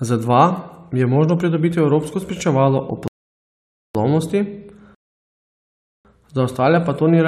Za dva je možno pridobiti evropsko spričevalo o plovnosti, za ostale pa to ni